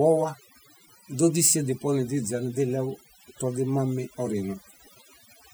vuowa. Źóźisie źipuo niźiźianiźiɭew toźimami oriŋo.